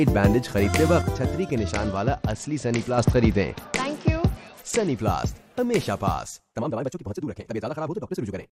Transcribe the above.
Add bandage खरीदते वक्त छतरी के निशान वाला असली सनी प्लास्ट खरीदें। थैंक यू सनी प्लास्ट हमेशा पास तमाम दवाएं बच्चों की पहुंच दूर रखें तबियत ज्यादा खराब हो तो डॉक्टर से रुजू करें